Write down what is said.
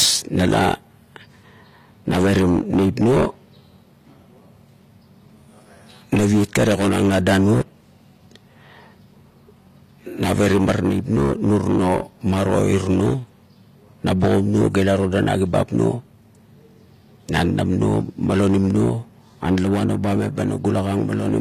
nala navaraim neip nuo naviet ka tegonang na danuoot naaram are neip nuo, nurno maro iranuo na bogom nuo ila todang na kibap nao na nanam nuo malonim nuo analava